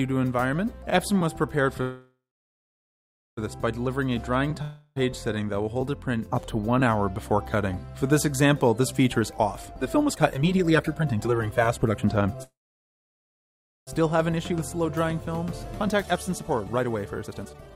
to environment, Epson was prepared for this by delivering a drying time page setting that will hold a print up to one hour before cutting. For this example, this feature is off. The film was cut immediately after printing, delivering fast production time. Still have an issue with slow drying films? Contact Epson support right away for assistance.